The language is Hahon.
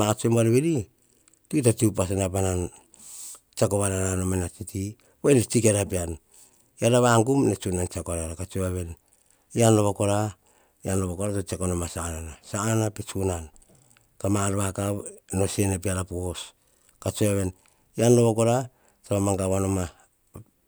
ma tsoe buar veri, to kita te upas na panan tseako varenana a mia tsi ti, voa veni, tsi kiara pean. Eara vagum ne tsunan tsiako arara. Ean rova kora, ean rova kora, to tsetsako nom a sanana. Sanana pe tsunan. Ka ma ar vakav. No e ene peara po os. Ka tsoe voane